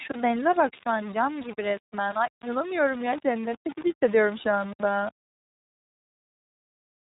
şu denize bak şu an cam gibi resmen. Ay, inanamıyorum ya cennette gibi hissediyorum şu anda.